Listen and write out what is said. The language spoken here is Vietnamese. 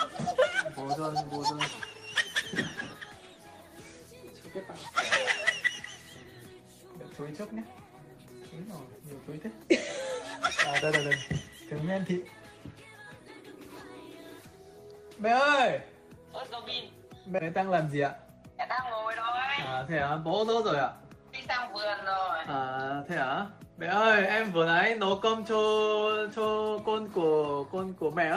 Bố đơn, bố đơn. Chào các bạn. Chuối trước nhé nhiều túi thế À đây đây đây Trứng men thị Mẹ ơi Ôi Robin Mẹ đang làm gì ạ? Mẹ đang ngồi thôi À thế À? Bố đâu rồi ạ? À? Đi sang vườn rồi À thế À? Mẹ ơi, em vừa nãy nấu cơm cho cho con của con của mẹ á.